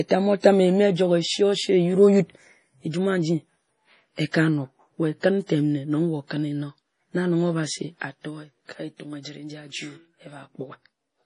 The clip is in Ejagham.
eh yima ejok ese-a-ose, e-wura-o wut, ejum anji eka nob. We kǝn ntem nne nong we o-kǝn n-doo.